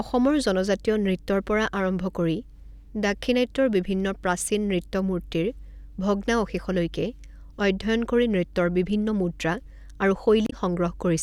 অসমৰ জনজাতীয় নৃত্যৰ পৰা আৰম্ভ কৰি দাক্ষিণাত্যৰ বিভিন্ন প্ৰাচীন নৃত্য মূৰ্তিৰ ভগ্নাৱশেষলৈকে অধ্যয়ন কৰি নৃত্যৰ বিভিন্ন মুদ্ৰা আৰু শৈলী সংগ্ৰহ